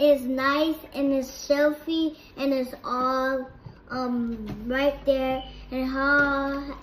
it's nice and it's shelfy and it's all um right there and how